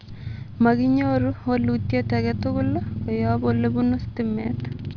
Makinyoru wolutyet agetugul koyop olepunu stimeet